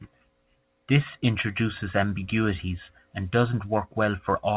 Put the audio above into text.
This introduces ambiguities and doesn't work well for all